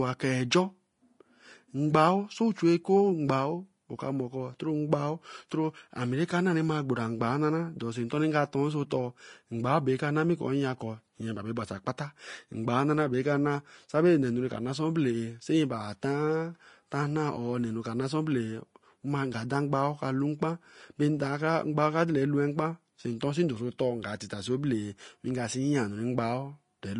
aka-a ejɔ. Mgb-o sɛ ochu ekoo mgba-o, ɔka mɔ̄ etoro mgba-o otoro; ami rɛ eka nna rɛ̄ mma gbo mgba-o nna-ra, dɔ̄ osii ntɔ̄ rɛ nga tɔ̄ɔ̄ oso ɔtɔ̄ɔ̄; mgba-o bɛ eka na-mi kɔ nya kɔ̄ nnyɛ ba bere ba-a oso akpata. Mgba-o nna-ra be eka na-a sabɛ nna enu ka nāsā obɛlɛ-ɛ. Si nnyɛ ba ta-a; ta-a ana-a or ene enu kānāsā ōbɛ-lɛ-ɛ̄. Ma nga dā mgb-o kalu mkpā-ā, ebɛ̄ mgba-o kārā dālā ɔ̄bɔ̄ru elu-e mkpā-ā osɛ̄-ɛ̄ ntɔ̄ si ndɔ̄ oso ɔ̄tɔ̄ɔ̄ nga tita sii obɛlɛ-ɛ wɛ nga si yi-a enu ri mgba-o dɔ̄ru